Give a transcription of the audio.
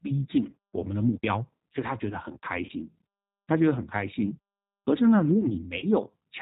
逼近我们的目标，所以他觉得很开心，他觉得很开心。可是呢，如果你没有